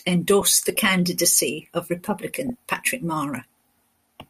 endorsed the candidacy of Republican Patrick Mara.